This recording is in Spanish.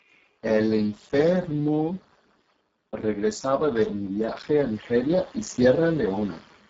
El enfermo regresaba de un viaje a Nigeria y Sierra Leona.